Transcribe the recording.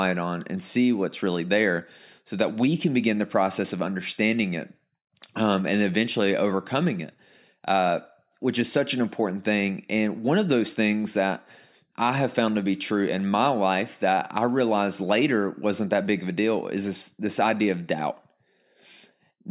light on, and see what's really there so that we can begin the process of understanding it um, and eventually overcoming it, uh, which is such an important thing. And one of those things that I have found to be true in my life that I realized later wasn't that big of a deal is this, this idea of doubt.